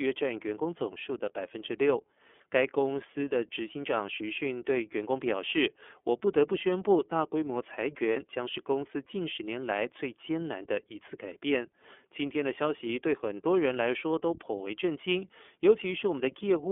约占员工总数的百分之六。该公司的执行长徐迅对员工表示：“我不得不宣布大规模裁员，将是公司近十年来最艰难的一次改变。今天的消息对很多人来说都颇为震惊，尤其是我们的业务